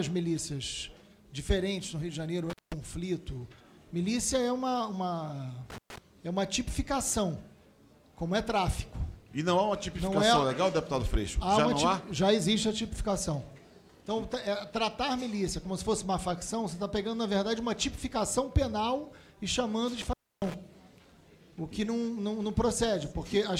milícias diferentes no Rio de Janeiro conflito. Milícia é uma, uma, é uma tipificação, como é tráfico. E não há uma tipificação é... legal, deputado Freixo? já não há? Já existe a tipificação. Então, é, tratar milícia como se fosse uma facção, você está pegando, na verdade, uma tipificação penal e chamando de O que não, não, não procede, porque as